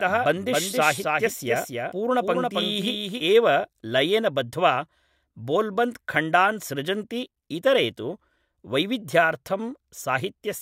बन्दिश् साहित्यस्य पूर्णपङ्क्तीः एव लयेन बद्ध्वा बोल्बन्त् खण्डान् सृजन्ति इतरे तु वैविध्यार्थं साहित्यस्य